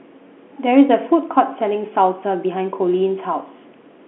there is a food court selling Salsa behind Coleen's house